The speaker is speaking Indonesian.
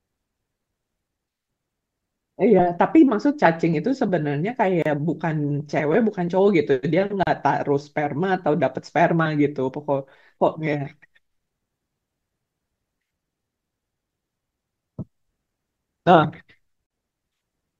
iya, tapi maksud cacing itu sebenarnya kayak bukan cewek, bukan cowok gitu. Dia nggak taruh sperma atau dapat sperma gitu. Pokok pokoknya. Nah,